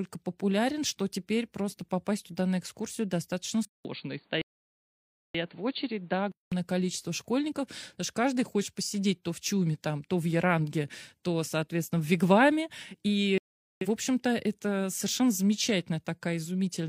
популярен, что теперь просто попасть туда на экскурсию достаточно сложно. И стоят в очередь, да, огромное количество школьников, потому что каждый хочет посидеть то в Чуме, там, то в Яранге, то, соответственно, соответственно, в Вигваме. И, в общем-то, это совершенно замечательная такая изумительная